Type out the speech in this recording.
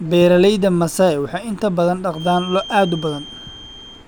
Beeraleyda Maasai waxay inta badan dhaqdaan lo' aad u badan.